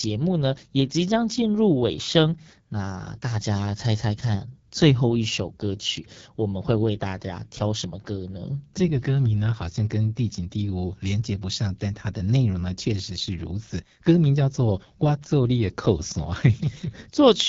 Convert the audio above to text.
节目呢也即将进入尾声。那大家猜猜看。最后一首歌曲，我们会为大家挑什么歌呢？这个歌名呢，好像跟第景第五连接不上，但它的内容呢，确实是如此。歌名叫做《哇奏力的口酸》，作曲